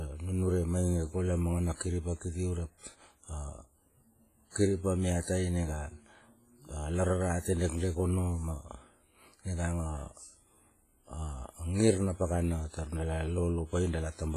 nunure mainge kaule amangana kiripa kiti. Urepa a kiripa mia tai niga lararate dekdek onno niga ang ngir na pakana tar dala lolopai dala tabar